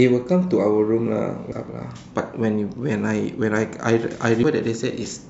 they will come to our room lah up lah but when you when I when I I I remember that they said is